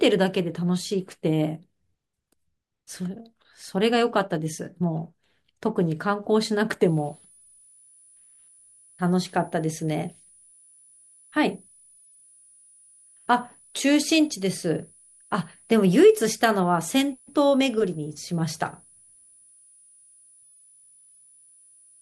てるだけで楽しくて、そ、それが良かったです。もう、特に観光しなくても楽しかったですね。はい。あ、中心地です。あ、でも唯一したのは銭湯巡りにしました。